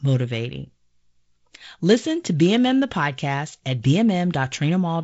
motivating. Listen to BMM the podcast at bmm.trinamall.com